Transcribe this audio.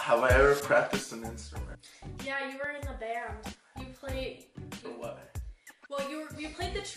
Have I ever practiced an instrument? Yeah, you were in the band. You played... For what? Well, you were, you played the